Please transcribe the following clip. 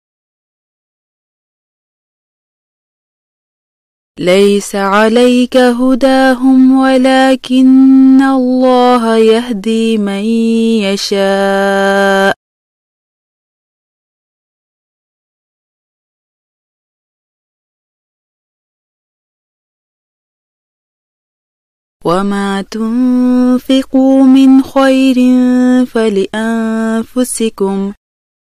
ليس عليك هداهم ولكن الله يهدي من يشاء وما تنفقوا من خير فلانفسكم